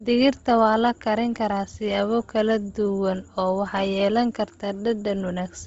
Digirta waxaa la karin karaa siyaabo kala duwan oo waxay yeelan kartaa dhadhan wanaagsan.